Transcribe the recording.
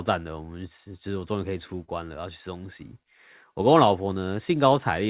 赞的，我们就是我终于可以出关了，要去吃东西。我跟我老婆呢，兴高采烈